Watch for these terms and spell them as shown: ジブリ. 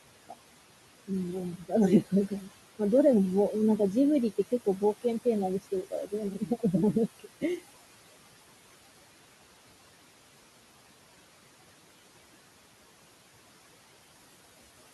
ん、どうなんだろうよくわかんない。まあ、どれもぼ、なんかジブリって結構冒険テーマにしてるからどうなんだろうと思いますけど。